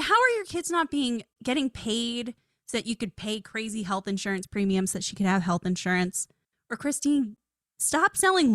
how are your kids not being getting paid so that you could pay crazy health insurance premiums so that she could have health insurance? Or Christine, stop selling